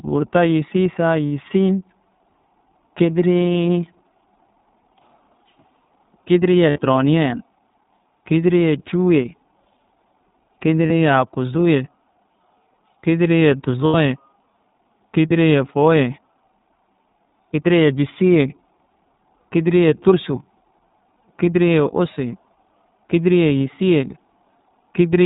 murta yîsii saa yîsii, kîdirii. Kîdirii ye turonii ye, kîdirii ye cûu ye, kîdirii ye aguzuu ye, kîdirii ye tuzoo ye, kîdirii ye fôu ye, kîdirii ye disii ye, kîdirii ye tûrusu, kîdirii ye ûssu ye, kîdirii ye yîsii ye, kîdirii